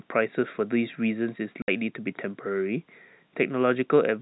prices for these reasons is likely to be temporary technological